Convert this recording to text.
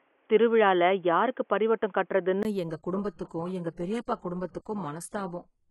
திருவிழால யாருக்கு பரிவட்டம் கட்றதுன்னு எங்க குடும்பத்துக்கும் எங்க பெரியப்பா குடும்பத்துக்கும் மனஸ்தாபம்.